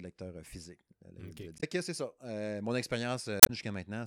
de lecteur physique, le, Fait que c'est ça. mon expérience Next jusqu'à maintenant,